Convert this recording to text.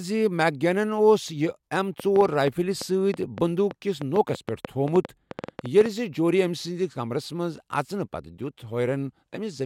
زِ میک گیگنَن اوس یہِ ایم ژور رائفلہِ سۭتۍ 'بندوق کِس نوکس پٮ۪ٹھ تھوومُت' ییٚلہِ زِ جورۍ أمۍ سٕنٛدِ کمرَس منٛز اَژنہٕ پتہٕ دِیُت ہوئرَن أمِس